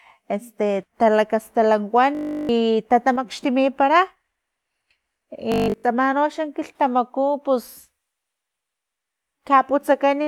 talakastalankuan i tatamaxtumipara e tsama no xa kilhtamaku pus kaputsakani